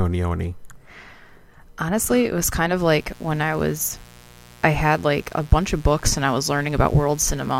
Antonioni? Honestly, it was kind of like when I was, I had like a bunch of books and I was learning about world cinema